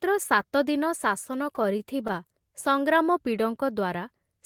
ସାତଦିନ ଶାସନ କରିଥିବା ସଂଗ୍ରାମପିଡ଼ଙ୍କ ଦ୍ୱାରା